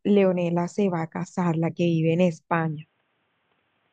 Leonela se va a casar, la que vive en España.